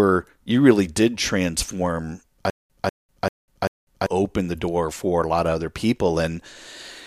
were you really did transform. I opened the door for a lot of other people and